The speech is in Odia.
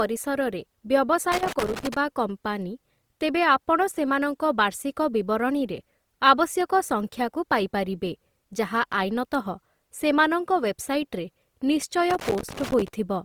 ପରିସରରେ ବ୍ୟବସାୟ କରୁଥିବା କମ୍ପାନୀ, ତେବେ ଆପଣ ସେମାନଙ୍କ ବାର୍ଷିକ ବିବରଣୀରେ ଆବଶ୍ୟକ ସଂଖ୍ୟାକୁ ପାଇପାରିବେ, ଯାହା ଆଇନତଃ ସେମାନଙ୍କ ୱେବ୍‌ସାଇଟ୍‌ରେ ନିଶ୍ଟୟ ପୋଷ୍ଟ ହୋଇଥିବ ।